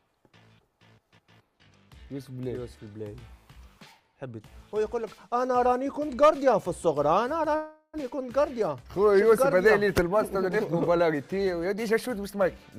يوسف بلاي يوسف بلاي حبيت هو يقول لك انا راني كنت جارديان في الصغر انا راني كنت جارديان خويا يوسف هذا ليله الماستر نفهم بلاغيتي ديجا شوت مش مايك